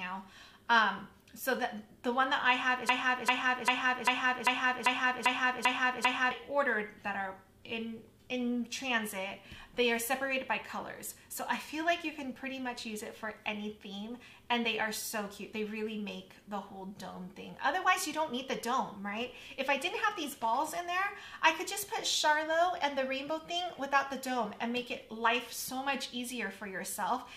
now. Um, so the, the one that I have is I ordered that are in in transit, they are separated by colors. So I feel like you can pretty much use it for any theme and they are so cute. They really make the whole dome thing. Otherwise you don't need the dome, right? If I didn't have these balls in there, I could just put Charlotte and the rainbow thing without the dome and make it life so much easier for yourself